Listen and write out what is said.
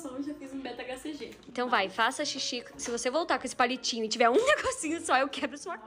e já fiz um beta-HCG. Então vai, faça xixi. Se você voltar com esse palitinho e tiver um negocinho só, eu quebro sua Nossa,